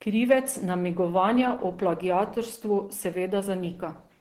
Krivec namigovanja o plagiatorstvu seveda zanika.